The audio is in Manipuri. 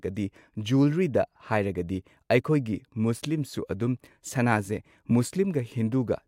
ꯖ꯭ꯋꯦꯂꯔꯤꯗ ꯍꯥꯏꯔꯒꯗꯤ ꯑꯩꯈꯣꯢꯒꯤ ꯃꯨꯁꯂꯤꯝꯁꯨ ꯑꯗꯨꯝ ꯁꯅꯥꯖꯦ ꯃꯨꯁꯂꯤꯝꯒ ꯍꯤꯟꯗꯨꯒ